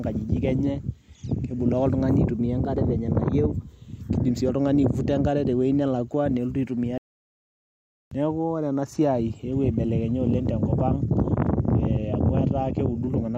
nkajijik enye. kebolu ake oltungani atumia enkare te nkaji enye venye nayieu. kidim sii oltungani ai vuta nelotu aitumia neku ore ena siai eewuo aibelekenya oleng tenkop ang' amu etaa keudu iltunganak